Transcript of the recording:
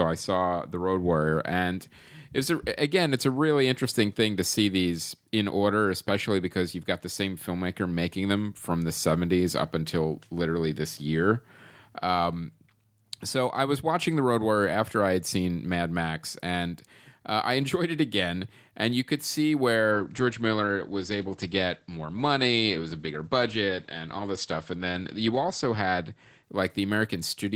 I saw the Road Warrior, and it's a, again, it's a really interesting thing to see these in order, especially because you've got the same filmmaker making them from the '70s up until literally this year. Um, so I was watching the Road Warrior after I had seen Mad Max, and uh, I enjoyed it again, and you could see where George Miller was able to get more money. It was a bigger budget and all this stuff. And then you also had like the American studio